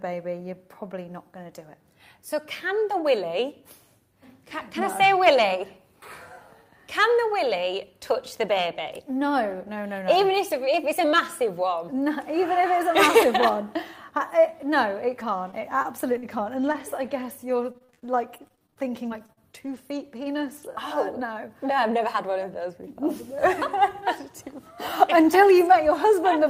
baby, you're probably not going to do it. So can the willy? Can, can no. I say willy? Can the willy touch the baby? No, no, no, no. Even if, if it's a massive one? No, even if it's a massive one. I, uh, it, no, it can't. It absolutely can't. Unless, I guess, you're, like, thinking, like, two feet penis? Uh, oh, uh, no. No, I've never had one of those before. Until you met your husband, of